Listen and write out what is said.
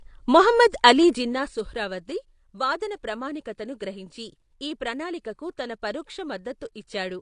మహమ్మద్ అలీ జిన్నా సుహ్రావర్ది వాదన ప్రామాణికతను గ్రహించి, ఈ ప్రణాళికకు తన పరోక్ష మద్దతు ఇచ్చాడు.